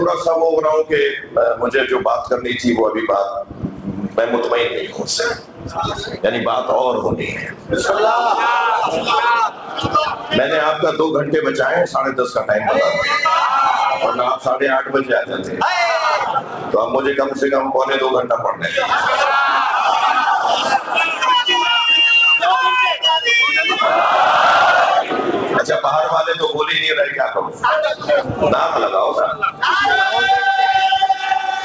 थोड़ा सा वो हो रहा हूँ कि मुझे जो बात करनी थी वो अभी बात मैं मुतमिन नहीं हूँ उससे यानी बात और होनी है मैंने आपका दो घंटे बचाए साढ़े दस का टाइम बता और ना आप साढ़े आठ बजे आ जाते तो आप मुझे कम से कम पौने दो घंटा पढ़ने अच्छा बाहर वाले तो बोल ही नहीं रहे क्या करो नाम लगाओ सर